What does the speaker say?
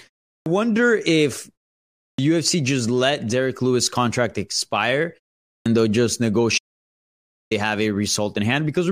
wonder if the UFC just let Derrick Lewis contract expire then they'll just negotiate they have a result in hand. Because